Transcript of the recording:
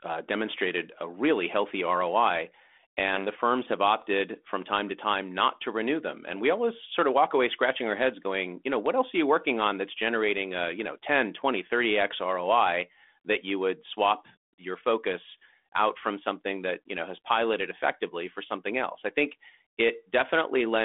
uh, demonstrated a really healthy ROI and the firms have opted from time to time not to renew them. And we always sort of walk away scratching our heads going, you know, what else are you working on that's generating a, you know, 10, 20, 30x ROI that you would swap your focus out from something that, you know, has piloted effectively for something else? I think it definitely